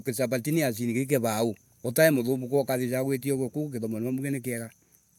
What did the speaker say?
Savati ni siringi kivau. utaimuthomu ko ukathiisaga guitia uguo kou Kithomo nwambuge nikiega